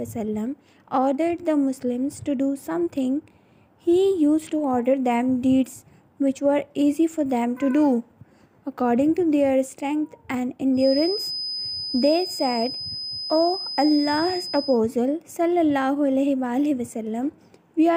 wasallam ordered the Muslims to do something, he used to order them deeds which were easy for them to do, according to their strength and endurance. They said, O Allah's Apostle sallallahu alaihi wasallam, we are